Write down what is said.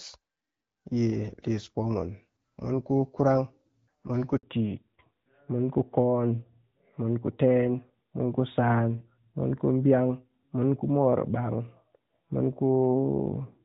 yi liss poomun mun kurang, mun ku titt, mun ku koon, mun ku teen, mun ku saan, mun ku biang, mun ku morbang, mun ku